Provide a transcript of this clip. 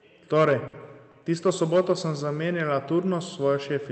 Torej, tisto soboto sem zamenjala turnus s svojo šefinjo.